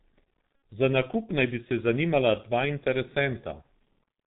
Za nakup naj bi se zanimala dva interesenta.